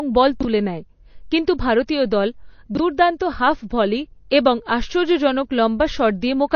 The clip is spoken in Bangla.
বল তুলে নেয়, কিন্তু ভারতীয় দল দুর্দান্ত হাফ ভলি এবং আশ্চর্যজনক লম্বা শট দিয়ে